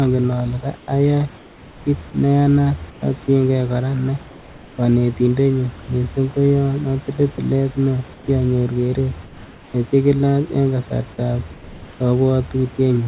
angen ale ayae kit neyanat, atienge kora ne konetindenyun, missing ko yon atile tilet neo, sianyor keret nichigilat en kasartab kobwotutienyun.